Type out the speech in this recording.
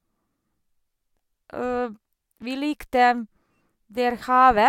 Vi likte det er havet.